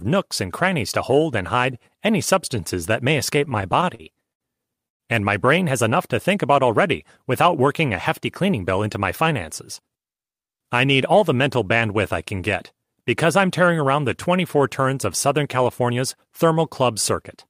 nooks and crannies to hold and hide any substances that may escape my body and my brain has enough to think about already without working a hefty cleaning bill into my finances. I need all the mental bandwidth I can get, because I'm tearing around the 24 turns of Southern California's Thermal Club circuit.